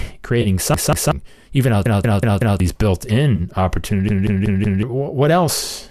creating something even outside of these built-in opportunities. But w- what else